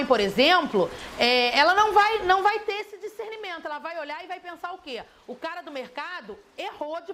por exemplo, é, ela não vai, não vai ter esse discernimento, ela vai olhar e vai pensar o quê? O cara do mercado errou de